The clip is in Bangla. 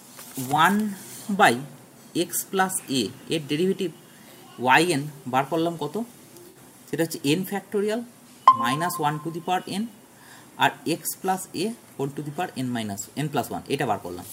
ওয়ান বাই এক্স প্লাস এ এর ডেরিভেটিভ ওয়াই এন বার করলাম কত সেটা হচ্ছে N factorial minus one to the power N আর x plus A whole to the power N minus N plus one এটা বার করলাম